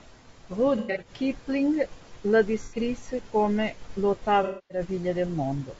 Rudyard Kipling la descrisse come l'"Ottava meraviglia del mondo".